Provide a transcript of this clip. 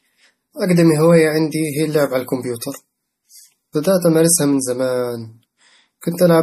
أقدم هواية عندي هي اللعب على الكمبيوتر بدأت أمارسها من زمان، كنت ألعب